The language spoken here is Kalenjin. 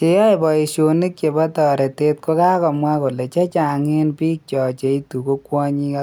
yaen paishonik chepo taretet kokamwa kolechechaag en pik cho cheitu ko kwanyik